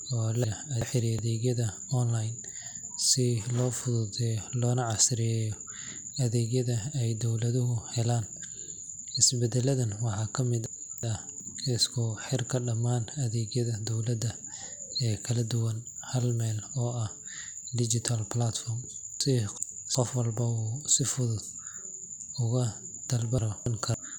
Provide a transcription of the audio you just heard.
oo la xiriira adeegyada online si loo fududeeyo loona casriyeeyo adeegyada ay dadweynuhu helaan. Isbeddeladan waxaa ka mid ah isku xirka dhammaan adeegyada dowladda ee kala duwan hal meel oo ah digital platform, si qof walba uu si fudud uga dalban karo